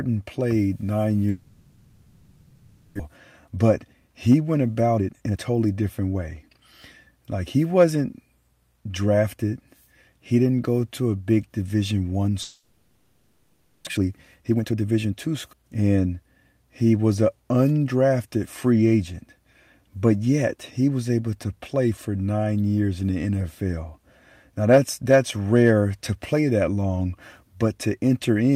played nine years but he went about it in a totally different way. Like, he wasn't drafted. He didn't go to a big Division One Actually, he went to a Division Two school, and he was an undrafted free agent. But yet, he was able to play for nine years in the NFL. Now that's that's rare to play that long, but to enter